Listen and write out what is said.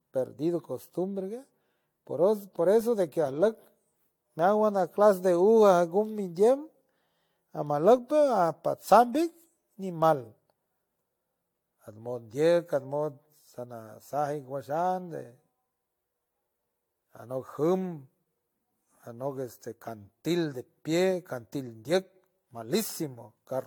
perdido costumbre por eso de askielec nawa de clase de ugua uganndiem amacloc pue apantzan bic himal, nmondiec admots anaza gey washan de anot jium anot de este cantil de pie, cantil ndiek malisimo